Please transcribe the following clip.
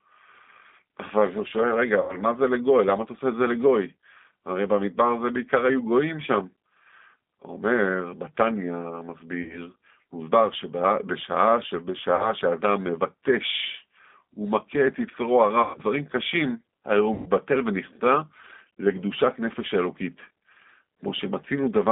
אבל הוא שואל, רגע, מה זה לגוי? למה אתה עושה את זה לגוי? הרי במדבר זה בעיקר היו גויים שם. אומר, בתניא מסביר, מוסבר שבשעה שבשעה שאדם מבטש ומכה את יצרו הרע בדברים קשים, הרי הוא מתבטל ונכנע לקדושת נפש האלוקית. כמו שמצינו דבר